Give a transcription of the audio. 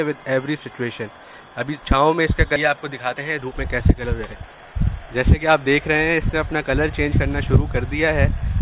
with every situation अभी छाँव में इसका आइए आपको दिखाते हैं धूप में कैसे कलर है जैसे कि आप देख रहे हैं इसने अपना कलर चेंज करना शुरू कर दिया है